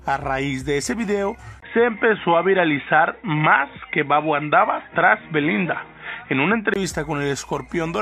A raíz de ese video se empezó a viralizar más que Babo andaba tras Belinda. En una entrevista con el escorpión